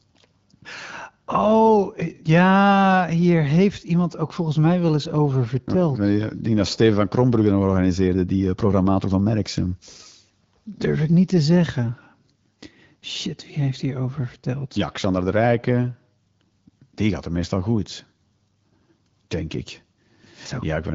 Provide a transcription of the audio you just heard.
Oh, ja, hier heeft iemand ook volgens mij wel eens over verteld. ik denk dat van Krombruggen organiseerde, die eh, programmator van Merksem. Durf ik niet te zeggen. Shit, wie heeft hierover verteld? Ja, Xander de Rijken. Die gaat er meestal goed denk ik. Zo. Ja, ik weet